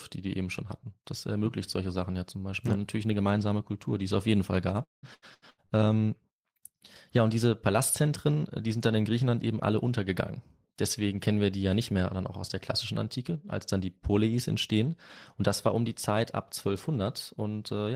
die die eben schon hatten. Das ermöglicht solche Sachen ja zum Beispiel. Ja. Natürlich eine gemeinsame Kultur, die es auf jeden Fall gab. Mhm. Ähm, ja, und diese Palastzentren, die sind dann in Griechenland eben alle untergegangen. Deswegen kennen wir die ja nicht mehr dann auch aus der klassischen Antike, als dann die Poleis entstehen. Und das war um die Zeit ab 1200. Und äh,